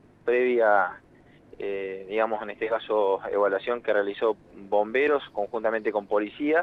previa eh, digamos en este caso, evaluación que realizó bomberos conjuntamente con policía,